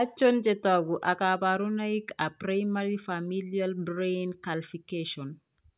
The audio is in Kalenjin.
Achon chetogu ak kaborunoik ab primary Familial Brain Calcfication?